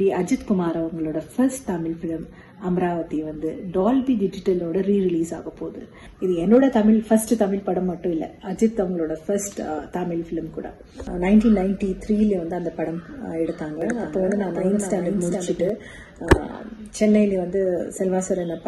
அஜித் குமார் அவங்களோட first Tamil film Amaravathi வந்து Dolby டிஜிட்டலோட re release ஆக போகுது இது என்னோட தமிழ் ஃபர்ஸ்ட் தமிழ் படம் மட்டும் இல்லை அஜித் அவங்களோட ஃபர்ஸ்ட் தமிழ் ஃபிலிம் கூட நைன்டீன் நைன்டி த்ரீல வந்து அந்த படம் எடுத்தாங்க அப்போ வந்து நான் நைன்த் ஸ்டாண்டர்ட் முடிச்சுட்டு சென்னையில் வந்து செல்வாசரனை